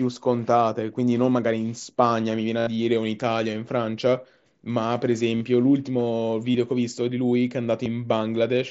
scontate, quindi non magari in Spagna, mi viene dire, o in Italia, o in Francia, ma per esempio l'ultimo video che ho visto di lui che è andato in Bangladesh,